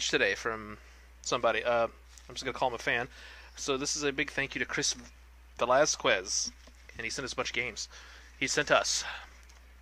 today from somebody. Uh, I'm just going to call him a fan. So this is a big thank you to Chris Velasquez, and he sent us a bunch of games. He sent us